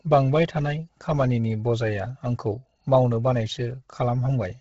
बांबाय थानाय खामानिनि बजाया आंखौ मावनो बानायसो खालामहांबाय।